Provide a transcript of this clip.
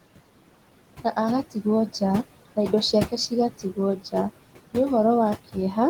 na agatigwo nja na indo ciake cigatigwo nja nĩ ũhoro wa kĩeha.